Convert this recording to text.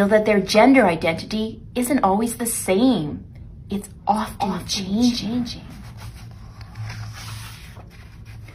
that their gender identity isn't always the same. It's often changing.